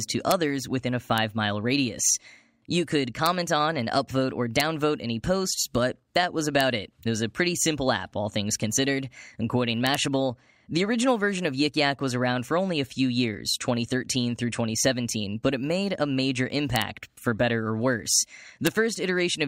to others within a five mile radius. You could comment on and upvote or downvote any posts, but that was about it. It was a pretty simple app, all things considered. And quoting Mashable, the original version of Yik Yak was around for only a few years, 2013 through 2017, but it made a major impact, for better or worse. The first iteration of